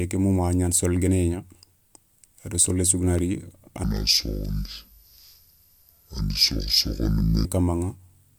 ké mouma a na gnaana solé guénéyé gna. A do solé sou gana ri a na sokhoundi, andi sokhou sokhoundi mé kamaηa